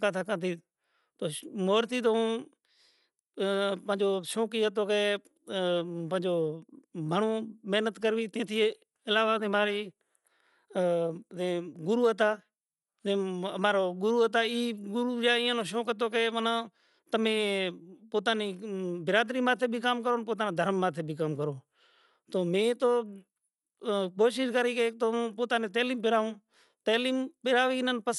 داتا دیر تو مور تھی توں موں اں پنجھو شوق ای ھتو کہ اں پنجھو بھنڑو محنت کروی تھی تی اے علاوہ تھا تے ماری آں ایم گُروں ھتا تیم امارو گُروں ھتا ای گُروں ایاں ای شوق ھتو کہ اے من تمے ہوتا نی برادری ماتے بھی کام کرو پوتا نوں دھرم ماتے بھی کام کرو۔ تو میں تو کوشش کری کہ اک توں موں پوتا نوں ٹیلنگ پراؤں۔ ٹیلنگ پراوی نے